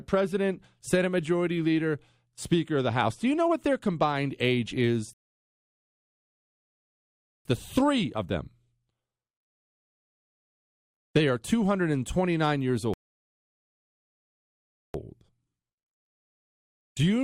President, Senate Majority Leader, Speaker of the House. Do you know what their combined age is? The three of them. They are 229 years old. Do you